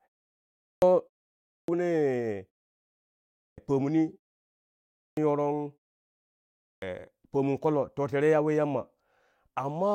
yooro longkunee tomuni yooron pomun ƙolo to tere ya we yamma amma